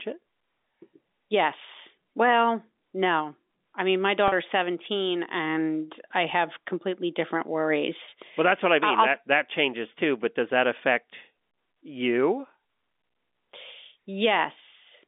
it yes well no i mean my daughter's 17 and i have completely different worries well that's what i mean that that changes too but does that affect you yes